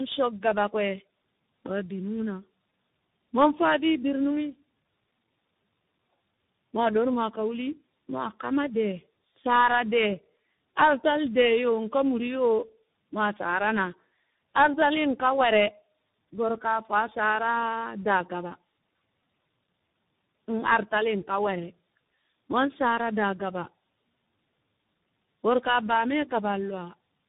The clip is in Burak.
shok gabakwe, ɓaa bi nugna, mon fwaa bii birinunghi, mwaa ɗormwaa ka uli mwaa kama dee, shaara dee artal dee yo, ka muri yoo, mwaa shaarana, ar taliin ka were, voro kaa faa shaara daa gaba, in ara talin ka were mon shaara daa gaba voro kaa baa mee gaban lwaa,